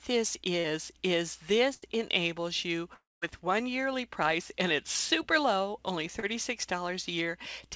this is, is this enables you with one yearly price, and it's super low, only $36 a year,